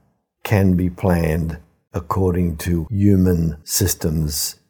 can be planned according to human systems